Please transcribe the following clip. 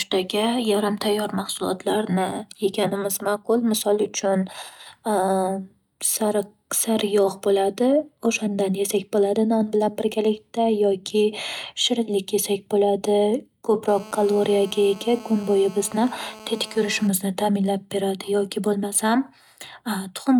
nonushtaga yarim tayyor mahsulotlarni yeganimiz ma'qul. Misol uchun, sariq- saryog' bo'ladi, o'shandan yesak bo'ladi non bilan birgalikda yoki shirinlik yesak bo'ladi ko'proq kaloriyaga ega kun bo'yi bizni tetik yurishimizni ta'minlab beradi. Yoki bo'lmasam, tuxum